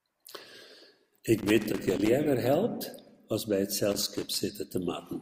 Ik wit dat hja leaver helpt as by it selskip sitte te moatten.